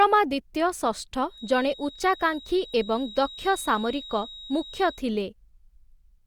ବିକ୍ରମାଦିତ୍ୟ ଷଷ୍ଠ ଜଣେ ଉଚ୍ଚାକାଂକ୍ଷୀ ଏବଂ ଦକ୍ଷ ସାମରିକ ମୁଖ୍ୟ ଥିଲେ ।